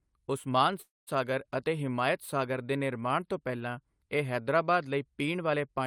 ਉਸਮਾਨ ਸਾਗਰ ਅਤੇ ਹਿਮਾਇਤ ਸਾਗਰ ਦੇ ਨਿਰਮਾਣ ਤੋਂ ਪਹਿਲਾਂ ਇਹ ਹੈਦਰਾਬਾਦ ਲਈ ਪੀਣ ਵਾਲੇ